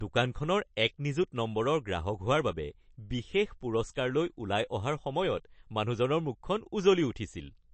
দোকানখনৰ এক নিযুত নম্বৰৰ গ্ৰাহক হোৱাৰ বাবে বিশেষ পুৰস্কাৰ লৈ ওলাই অহাৰ সময়ত মানুহজনৰ মুখখন উজলি উঠিছিল।